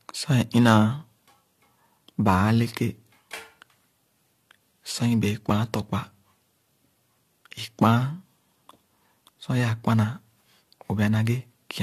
Sor ẽ ina baa-eleké, sor ibẽẽ kpããn tɔkpa. Sor ẽ ina baa-eleké, sor ibẽẽ kpããn tɔkpa, ikpããn. Sor i-ãã kpaná, m-obaa na ghe kia